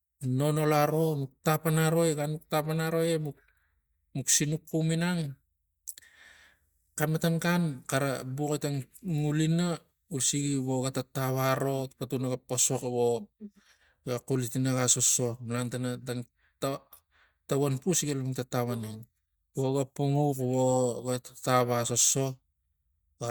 nonol aro nuk tapangaroi gan nuk tapanaroi muk sinuk xum ginang xematan gan xara buxi tang ngulina usigi vo ga tatau aro tang ta tavan pus riga xalapang tatau aneng vo ga pungux vo gat tatau asoso gava